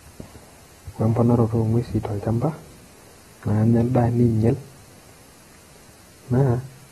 omponaroto enguesi to ilchamba naa